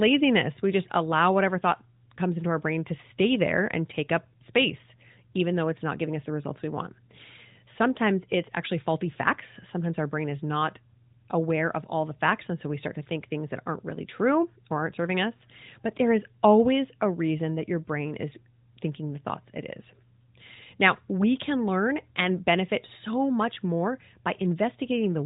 laziness. We just allow whatever thought comes into our brain to stay there and take up space even though it's not giving us the results we want. Sometimes it's actually faulty facts. Sometimes our brain is not aware of all the facts. And so we start to think things that aren't really true or aren't serving us. But there is always a reason that your brain is thinking the thoughts it is. Now, we can learn and benefit so much more by investigating the